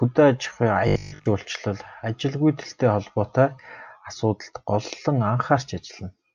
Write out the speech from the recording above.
хөдөө аж ахуй, аялал жуулчлал, ажилгүйдэлтэй холбоотой асуудалд голлон анхаарч ажиллана.